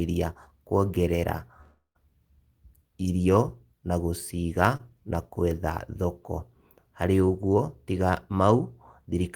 kuongerera irio na gũciga na gwetha thoko. Harĩ ũguo, tiga mau, thirikari